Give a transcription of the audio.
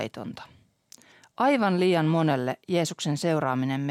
laitonta. Aivan liian monelle Jeesuksen seuraaminen